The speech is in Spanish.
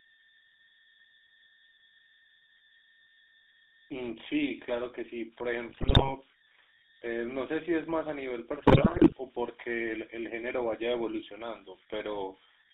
Mm, sí, claro que sí. Por ejemplo, eh, no sé si es más a nivel personal o porque el, el género vaya evolucionando, pero